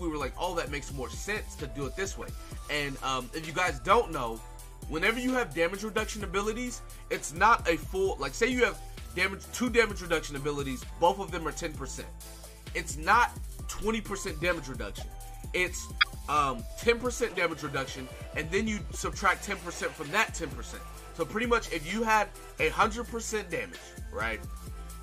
we were like, oh, that makes more sense to do it this way. And um, if you guys don't know, whenever you have damage reduction abilities, it's not a full, like say you have damage, two damage reduction abilities. Both of them are 10%. It's not 20% damage reduction. It's 10% um, damage reduction, and then you subtract 10% from that 10%. So pretty much if you had 100% damage, right,